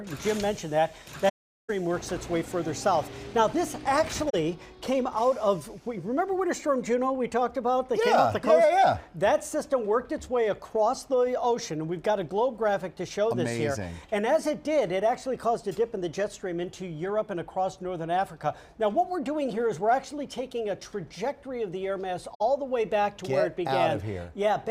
Jim mentioned that that stream works its way further south. Now, this actually came out of we remember Winter Storm Juno we talked about that yeah, came off the coast. Yeah, yeah. That system worked its way across the ocean. We've got a globe graphic to show Amazing. this here. And as it did, it actually caused a dip in the jet stream into Europe and across northern Africa. Now what we're doing here is we're actually taking a trajectory of the air mass all the way back to Get where it began. Out of here. Yeah,